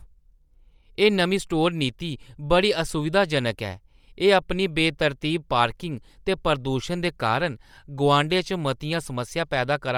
एह् नमीं स्टोर नीति बड़ी असुविधाजनक ऐ। एह् अपनी बेतरतीब पार्किंग ते प्रदूशन दे कारण गुआंढै च मतियां समस्यां पैदा करा